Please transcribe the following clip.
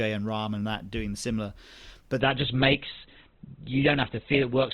and Rahm and that doing the similar. But that just makes you don't have to feel work